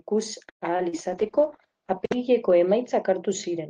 ikus ahal izateko apirileko emaitzak hartu ziren.